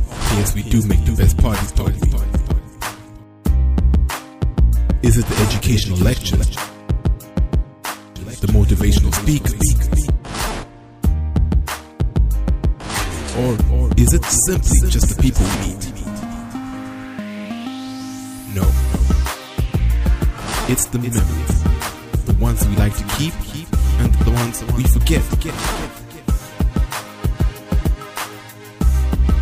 Yes, we do make the best parties, parties. Is it the educational lectures? The motivational speakers? Or is it simply just the people we meet? No. It's the memories. The ones we like to keep and the ones we forget.